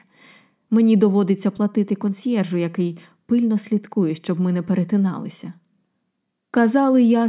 Мені доводиться платити консьєржу, який пильно слідкує, щоб ми не перетиналися. Казали, я